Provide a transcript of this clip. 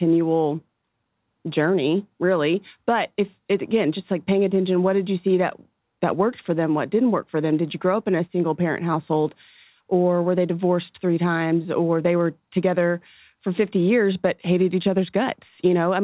continual journey, really. But if it again, just like paying attention, what did you see that that worked for them? What didn't work for them? Did you grow up in a single parent household? Or were they divorced three times, or they were together for 50 years but hated each other's guts? You know, I